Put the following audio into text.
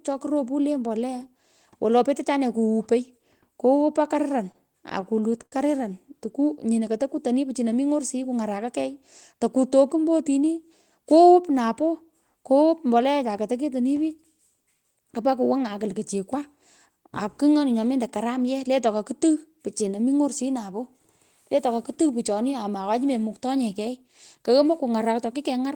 cho kuropo le mbolea wolo peter chane kuhopoi pa kariran akulut koreran nyino koto kutani pichino mi ny’orsiyi kung’araka kei taku tokwu ombo otini kuhup napoo. kuhup mbolea ku choi ketoketoni pich kupo kuwiung aku lukwo chikwaa aa kigh nyoni nyo mendo karam yee lenye taka kutuw pichino mi ny’orshiyi napoo le tokakutuw pichoni angwanyi memukto nye kei. keyomoi. kung’arak ata kikeng’arak.